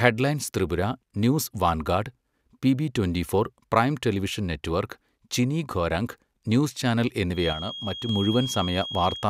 headlines Tripura, news vanguard, PB twenty four, prime television network, Chini Khorang, news channel എന്നിവയാണ് മറ്റ് മുഴുവൻ സമയ